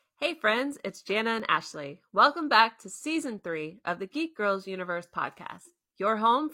Hey, friends, it's Jana and Ashley. Welcome back to season three of the Geek Girls Universe podcast, your home